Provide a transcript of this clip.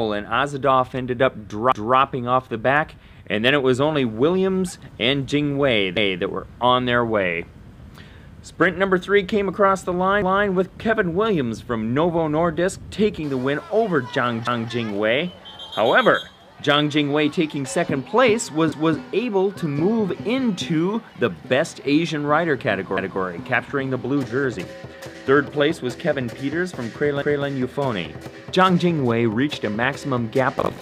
and Asadov ended up dropping off the back and then it was only Williams and Jingwei that were on their way. Sprint number three came across the line with Kevin Williams from Novo Nordisk taking the win over Zhang Jingwei. However, Zhang Jingwei taking second place was able to move into the Best Asian Rider category, capturing the blue jersey. Third place was Kevin Peters from Crelan Euphony. Zhang Jingwei reached a maximum gap of 3 minutes 47 seconds in his